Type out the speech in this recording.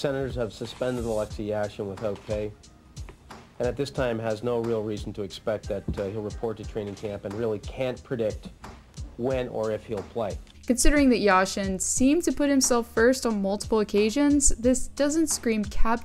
senators have suspended Alexei Yashin without pay, and at this time has no real reason to expect that uh, he'll report to training camp and really can't predict when or if he'll play. Considering that Yashin seemed to put himself first on multiple occasions, this doesn't scream captain